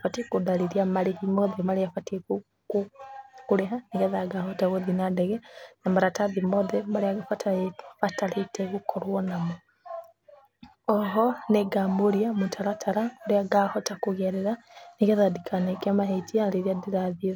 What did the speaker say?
nĩabatiĩ kũndarĩria marĩhi mothe marĩa batiĩ kũrĩha nĩgetha ngathiĩ na ndege na maratathi mothe maria batarĩte gũkorwo namo. Oho nĩngamũria mũtaratara ũrĩa ngahota kũgerera nĩgetha ndikaneke mahĩtia rĩrĩa ndĩrathiĩ